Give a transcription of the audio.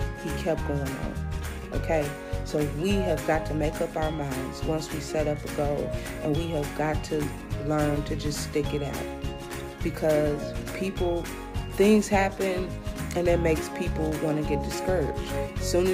He kept going on. Okay? So we have got to make up our minds once we set up a goal and we have got to learn to just stick it out. Because people, things happen and that makes people want to get discouraged. As soon